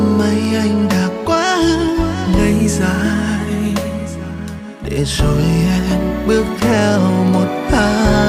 năm ấy anh đã quá ngày dài để rồi em bước theo một